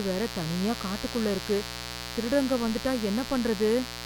வேற தனியா காட்டுக்குள்ள இருக்கு. திருடங்க வந்துட்டா என்ன பண்றது